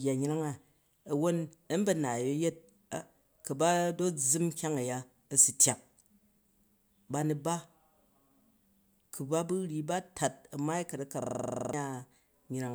yya nyreng a. A̱mba̱naai u a̱ yet ku ba do zzum nkyang a̱ ya a̱ su tyak, ba na ba, ku ba ba ryyi ba tat a̱ maai ka̱rak ka yya yreng